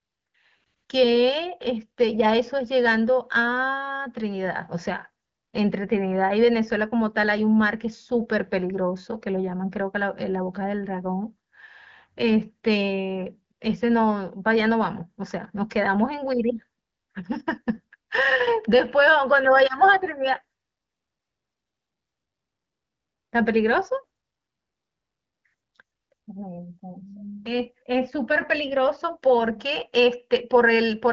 que este, ya eso es llegando a Trinidad, o sea, entre Trinidad y Venezuela como tal hay un mar que es súper peligroso, que lo llaman creo que la, eh, la boca del dragón Este, ese no, para allá no vamos. O sea, nos quedamos en Guiri. Después, cuando vayamos a terminar, ¿tan peligroso? Es, es súper peligroso porque este, por el, por